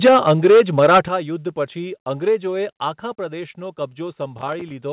અંગ્રેજ મરાઠા યુદ્ધ પછી અંગ્રેજોએ આખા પ્રદેશનો કબજો સંભાળી લીધો